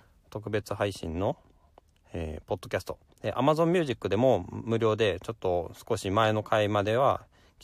特別配信の、えー、ポッドキャストで Amazon m u s i でも無料でちょっと少し前の回までは